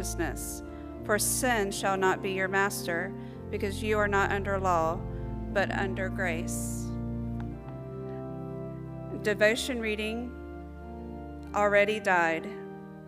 righteousness. For sin shall not be your master, because you are not under law, but under grace. Devotion reading already died.